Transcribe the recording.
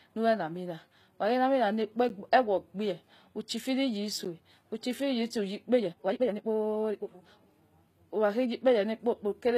Lire rami ra ole rewa amie uchi firi yo ifie eghue obie, uchifiri ro isue iyi ikpo oye le kpo li kpo kpo ukere